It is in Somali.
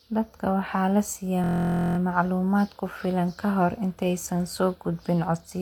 Dadka waxaa la siiyaa macluumaad ku filan ka hor intaysan soo gudbin codsiyada.